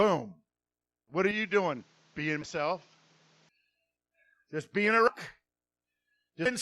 Boom. what are you doing? Being myself. Just being a rock. Just getting